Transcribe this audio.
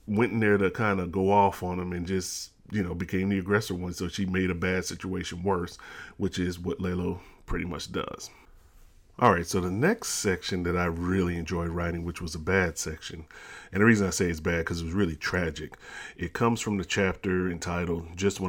went in there to kind of go off on him and just, you know, became the aggressor one. So she made a bad situation worse, which is what Lellow pretty much does. All right, so the next section that I really enjoyed writing, which was a bad section, and the reason I say it's bad because it was really tragic, it comes from the chapter entitled Just When